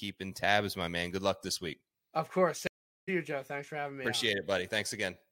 keeping tabs, my man. Good luck this week. Of course. Same you, Joe. Thanks for having me. Appreciate on. it, buddy. Thanks again.